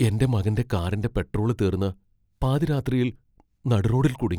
എന്റെ മകന്റെ കാറിന്റെ പെട്രോള് തീർന്ന് പാതിരാത്രിയിൽ നടുറോഡിൽ കുടുങ്ങി.